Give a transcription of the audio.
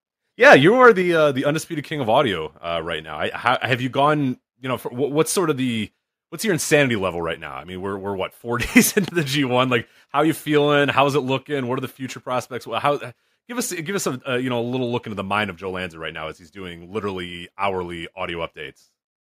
yeah, you are the uh, the undisputed king of audio uh, right now. I, how, have you gone? You know, for, what, what's sort of the what's your insanity level right now? I mean, we're we're what four days into the G1. Like, how you feeling? How's it looking? What are the future prospects? How give us give us a, uh, you know a little look into the mind of Joe Lanza right now as he's doing literally hourly audio updates.